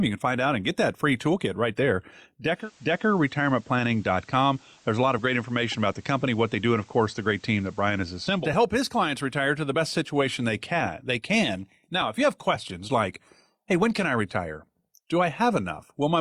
You can find out and get that free toolkit right there, deckerretirementplanning.com. There's a lot of great information about the company, what they do, and of course, the great team that Brian has assembled to help his clients retire to the best situation they can. They can. Now, if you have questions like, hey, when can I retire? Do I have enough? Will my